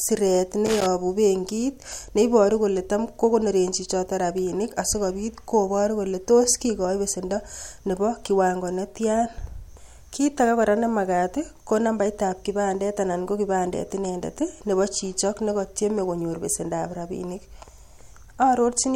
siret neyopu benkit ne iporu kole tam kokonorei chichoto rapinik asikopit koparu kole tos kikoch besendo nebo kiwango netyan. Kiit ake kora nemakat, ko nambaritab kipandet anan ko kipandet inendet nebo chichok nekatieme konyor besendoap rapinik. Aarorchini